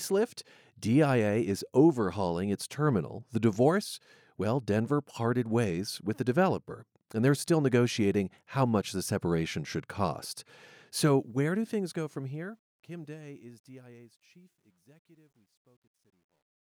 facelift? DIA is overhauling its terminal. The divorce? Well, Denver parted ways with the developer, and they're still negotiating how much the separation should cost. So, where do things go from here? Kim Day is DIA's chief executive. We spoke at City Hall.